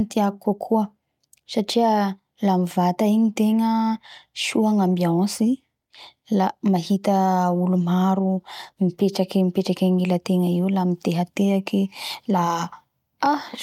tiako kokoa satria mivata igny tegna soa gny( UNITELLIGIBLE )ambiance la mahita olo maro mipetraky mipetraky agnila tegna eo la mitehetehaky la haaa